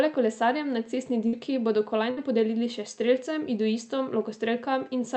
Poleg kolesarjem na cestni dirki bodo kolajne podelili še strelcem, judoistom, lokostrelkam in